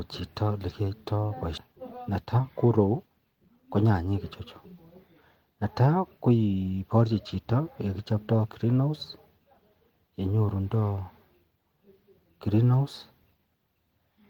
Chito yelekiyoitoi baishoni Neta korou konyanyik netai kikochi Chito olekichoptoi green house olekichoptoi